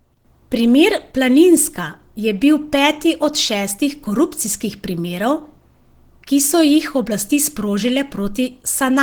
Primer Planinska je bil peti od šestih korupcijskih primerov, ki so jih oblasti sprožile proti